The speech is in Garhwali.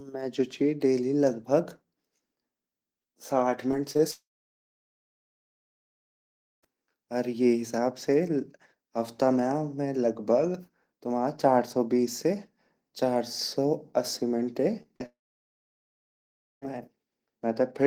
जु ची डेली लग भग साठ मिनट से अर ये हिसाब से हफ्ता मा मैं लगभग तुमा चार सौ बीस से चार सौ अस्सी मिनटे मेते